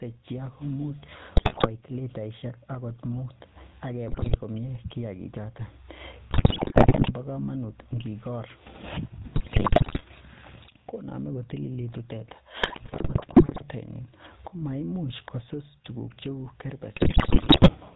chego imuch koit agot litaishek muut. Akebai komie kiagik choton. Kit age nebo komanut ingikor teta konamei kotilitu teta ih akot magatet nyin komaimuch kosus kerbesik tuguk cheuu kerbesik.